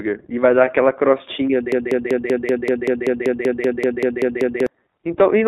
E vai dar aquela crostinha nele, Então, e